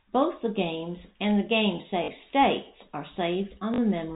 Both the games and the game save states are saved on the memory